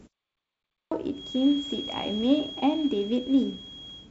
Yit Kin Seet Ai Mee and David Lee